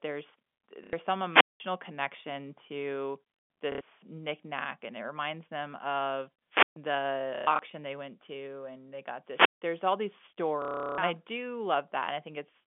there's there's some emotional connection to this knickknack, and it reminds them of the auction they went to, and they got there's all these stories, and I do love that, and I think it's